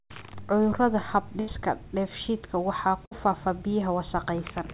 Cudurada hab-dhiska dheefshiidka waxa ku faafa biyaha wasakhaysan.